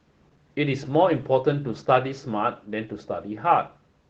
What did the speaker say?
it is more important to study smart than to study hard